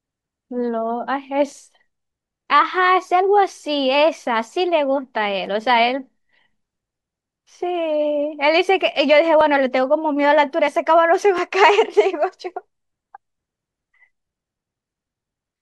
lo ay, es, ajá, es algo así, esa, sí le gusta a él. O sea, él sí, él dice que, y yo dije, bueno, le tengo como miedo a la altura, ese cabrón no se va a caer, digo yo.